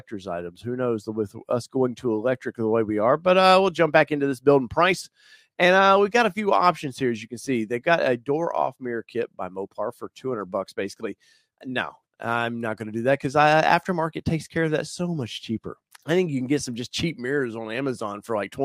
collector's items who knows with us going to electric the way we are but uh we'll jump back into this building price and uh, we've got a few options here, as you can see. They've got a door off mirror kit by Mopar for 200 bucks, basically. No, I'm not going to do that because uh, aftermarket takes care of that so much cheaper. I think you can get some just cheap mirrors on Amazon for like 20